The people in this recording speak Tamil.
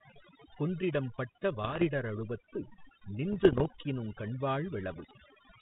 குன்றிடம் பட்ட வாரிட ரழுவத்து நின்று நோக்கினுங் கண்வாள் வௌவு